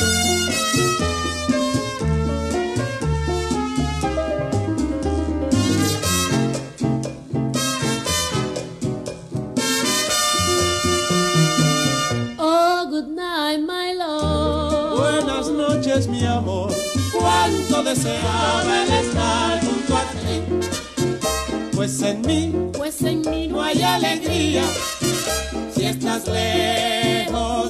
good night, my Buenas noches, mi amor. Cuánto deseaba el estar junto a ti. Pues en mí, pues en mí no hay alegría si estás lejos